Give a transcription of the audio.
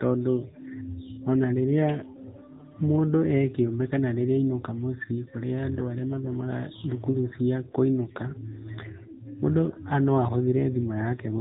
tondũ ona rĩrĩa mũndũ e kĩũmbe kana rĩrĩa ainũka mũciĩ kũrĩ andũ arĩa mathomaga cukuru cia kũinũka, mũndũ no ahũthĩre thimũ yake